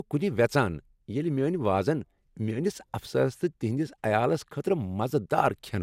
کُنہِ وٮ۪ژان ییٚلہ میٲنۍ وازن میٛٲنس افسرس تہٕ تہنٛدس عیالس خٲطرٕ مزٕ دار کھٮ۪ن